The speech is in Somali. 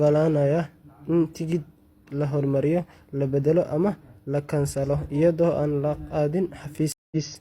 ogolaanayaa in tigidhada la hormariyo, la beddelo ama la kansalo iyadoo aan la aadin xafiis.